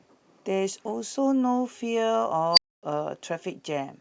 there's also no fear of a traffic jam